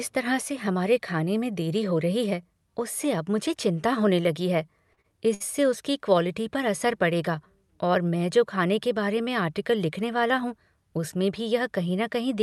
तरह से हमारे खाने में देरी हो रही है, उससे अब मुझे चिंता होने लगी है। इससे उसकी क्वालिटी पर असर पड़ेगा और मैं जो खाने के बारे में आर्टिकल लिखने वाला हूँ उसमें भी यह कहीं न कहीं